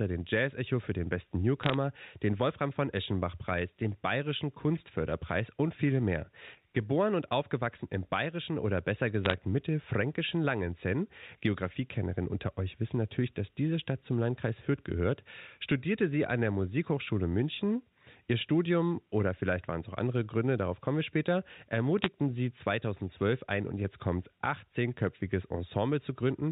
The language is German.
den Jazz Echo für den besten Newcomer, den Wolfram von Eschenbach Preis, den Bayerischen Kunstförderpreis und viele mehr. Geboren und aufgewachsen im bayerischen oder besser gesagt mittelfränkischen Langenzenn. Geografiekennerin unter euch wissen natürlich, dass diese Stadt zum Landkreis Fürth gehört. Studierte sie an der Musikhochschule München, Ihr Studium oder vielleicht waren es auch andere Gründe, darauf kommen wir später, ermutigten sie 2012 ein und jetzt kommt's 18-köpfiges Ensemble zu gründen,